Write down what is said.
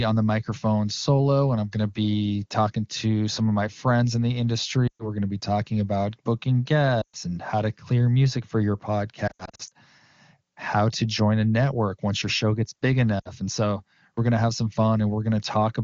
on the microphone solo and I'm going to be talking to some of my friends in the industry. going to be talking about booking guests and how to clear music for your podcast, how to join a network once your show gets big enough. And so we're going to have some fun and we're going to talk